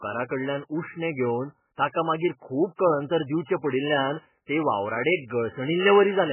सावकाराकडल्यान उश्णें घेवन ताका मागीर खूब कळंतर दिवचें पडील्ल्यान ते वावराडेक गळसणिल्लेवरी जालें.